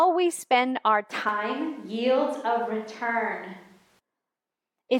we spend our time yields a return. If